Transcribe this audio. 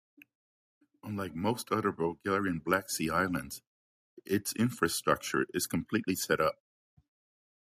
Unlike most other Bulgarian Black Sea islands, its infrastructure is completely set up.